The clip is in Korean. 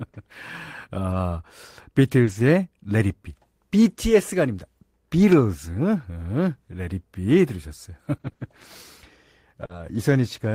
아, 비틀즈의 Let It Be. BTS가 아닙니다. 비틀즈. 어, Let It Be 들으셨어요. 아, 이선희 씨가요.